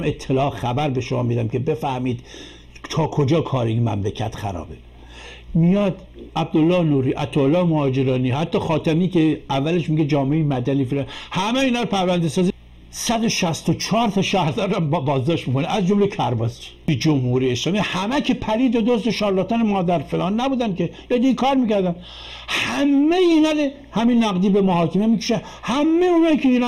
اطلاع خبر به شما میدم که بفهمید تا کجا کار این مملکت خرابه میاد عبدالله نوری عطالله مهاجرانی حتی خاتمی که اولش میگه جامعه مدنی فلان همه اینا رو پرونده 164 تا شهردار با بازداشت میکنه از جمله کرباس جمهوری اسلامی همه که پلید و دوست و شارلاتان مادر فلان نبودن که یا این کار میکردن همه اینا همین نقدی به محاکمه میکشه همه اونایی که ایرانی